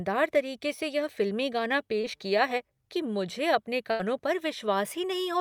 तरीके से यह फिल्मी गाना पेश किया है कि मुझे अपने कानों पर विश्वास ही नहीं हो